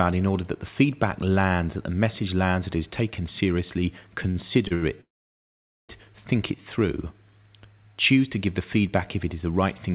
about in order that the feedback lands, that the message lands, that is it is taken seriously, consider it, think it through. Choose to give the feedback if it is the right thing